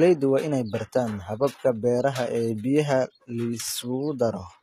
waa inay bartaan hababka beeraha ee biyaha la isugu daro.